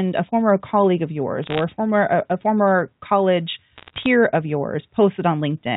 a former colleague of yours, or a former a, a former college peer of yours posted on LinkedIn,